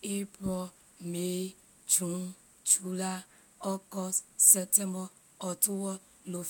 april may june july august september october